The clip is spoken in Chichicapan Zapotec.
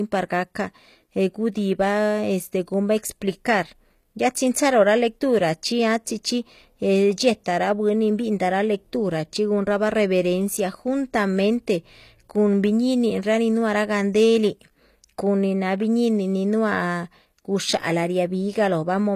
par gahca eh gudihibah eh guhunbah explicar, ya chin. chalóhora lectura chxí ya chxí chxí eh dxiéhtarah bwín nin bihildah rah lectura chxí nin rúhunrabah reverencia juntamente cuhun biñíninraa un nuarah gandelihn. cun nin náha biñínin nin nuah gusha´lac, riabigah lóhobah